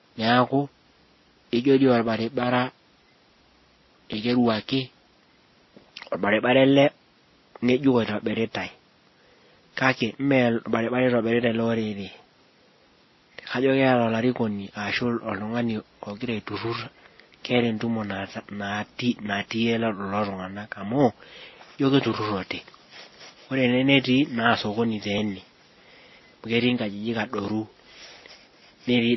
niaku ijo dii olbaribara iteruaki. olbaribara ele ngejuk oitobiritae. kake ime olbaribara eitobirota ele orere, kajo keeta olarikoni ashu oltungani ogira aiturur. keeta entumo natii lelo tunganak amu ijo itururote. ore ene netii, naa sokoni taa ena. amu ketii nkajijik adoru. netii